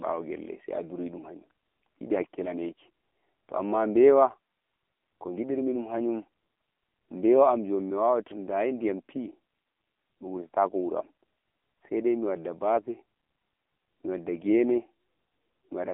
bawo gelle sai a nduri dum hanjum yidi hakkilaneki to amma bewa ko ngirrumi dum hanum bewa am jon mi wawai tunda ai ndiyam fi wurtatako wuro sai dai mi wadda bafe mi wadda gene mi wadai